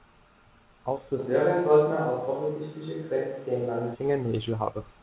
Als Friseurin sollte man aus offensichtlichen Gründen keine langen Fingernägel haben.